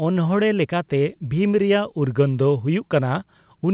ᱚᱱᱬᱦᱮᱸ ᱞᱮᱠᱟᱛᱮ ᱵᱷᱤᱢ ᱨᱮᱭᱟᱜ ᱩᱨᱜᱟᱹᱱ ᱫᱚ ᱦᱚᱭᱩᱜ ᱠᱟᱱᱟ